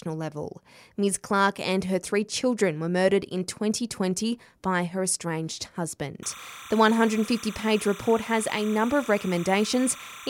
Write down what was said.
level. Ms. Clarke and her three children were murdered in 2020 by her estranged husband. The 150 page report has a number of recommendations,